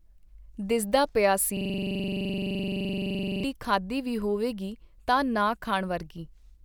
ਦਿਸਦਾ ਪਿਆ ਸੀ ਖਾਧੀ ਵੀ ਹੋਵੇਗੀ ਤਾਂ ਨਾ ਖਾਣ ਵਰਗੀ.